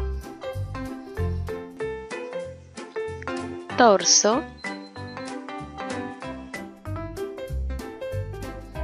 Torso.